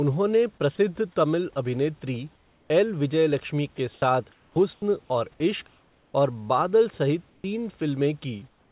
उन्होंने प्रसिद्ध तमिल अभिनेत्री एल. विजयलक्ष्मी के साथ हुस्न और इश्क और बादल सहित तीन फिल्में की,